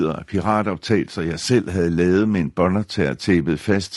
af piratoptagelser, jeg selv havde lavet med en båndoptager tæppet fast